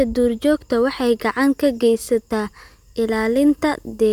duurjoogta waxay gacan ka geysaneysaa ilaalinta